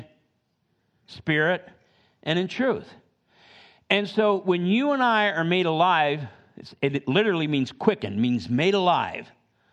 spirit and in truth. And so when you and I are made alive, it literally means quickened, means made alive.